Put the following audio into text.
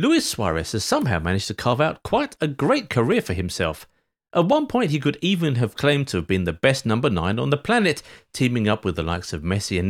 Luis Suarez has somehow managed to carve out quite a great career for himself. At one point, he could even have claimed to have been the best number 9 on the planet, teaming up with the likes of Messi and